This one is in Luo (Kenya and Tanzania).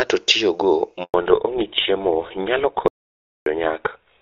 ng'ato tiyogo mondo ong'i chiemo, nyalo konyo nyak.